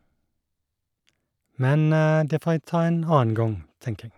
Men det får en ta en annen gang, tenker jeg.